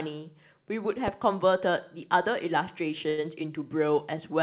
money we would have converted the other illustrations into Braille as